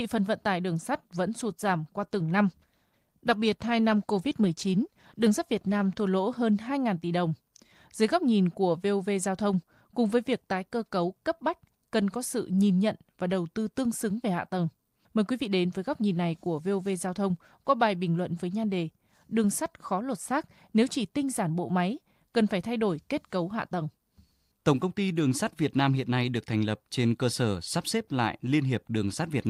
phần vận tải đường sắt vẫn sụt giảm qua từng năm. Đặc biệt hai năm COVID-19, đường sắt Việt Nam thua lỗ hơn 2.000 tỷ đồng. Dưới góc nhìn của VOV Giao thông, cùng với việc tái cơ cấu cấp bách, cần có sự nhìn nhận và đầu tư tương xứng về hạ tầng. Mời quý vị đến với góc nhìn này của VOV Giao thông qua bài bình luận với nhan đề đường sắt khó lột xác nếu chỉ tinh giản bộ máy, cần phải thay đổi kết cấu hạ tầng. Tổng công ty Đường sắt Việt Nam hiện nay được thành lập trên cơ sở sắp xếp lại Liên hiệp Đường sắt Việt